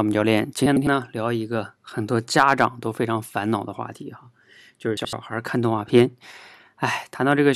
姆教练。今天呢，聊一个很多家长都非常烦恼的话题哈，就是小孩看动画片。哎，谈到这个